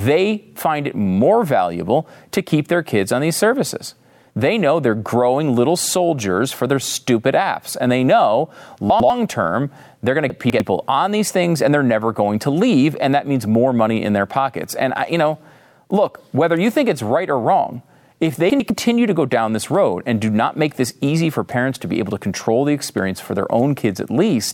they find it more valuable to keep their kids on these services. They know they're growing little soldiers for their stupid apps. And they know long term they're going to get people on these things and they're never going to leave. And that means more money in their pockets. And, I, you know, look, whether you think it's right or wrong, if they continue to go down this road and do not make this easy for parents to be able to control the experience for their own kids at least,